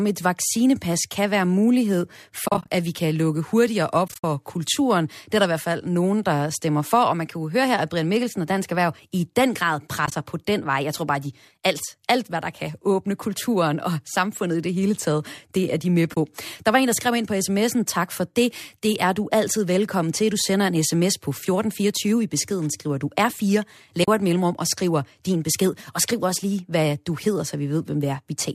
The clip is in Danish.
et vaccinepas kan være mulighed for, at vi kan lukke hurtigere op for kulturen. Det er der i hvert fald nogen, der stemmer for, og man kan jo høre her, at Brian Mikkelsen og Dansk Erhverv i den grad presser på den vej. Jeg tror bare, de alt alt, hvad der kan åbne kulturen og samfundet i det hele taget, det er de med på. Der var en, der skrev ind på sms'en, tak for det. Det er du altid velkommen til. Du sender en sms på 1424 i beskeden, skriver du R4, laver et mellemrum og skriver din besked. Og skriv også lige, hvad du hedder, så vi ved, hvem det er, vi taler